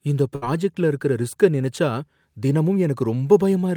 இந்த பிராஜக்ட்ல இருக்கிற ரிஸ்க நினைச்சா தினமும் எனக்கு ரொம்ப பயமா